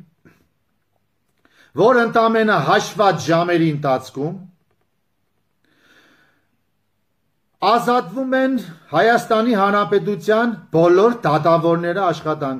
որ ընդամենը հաշված ժամերի ընթացքում ազատվում են Հայաստանի Հանրապետության բոլոր դատավորները աշխատանքից։